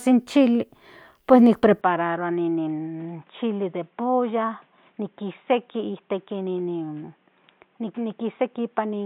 n chili pues nikprepararua in chili de nikiseki ijtek in nin nipan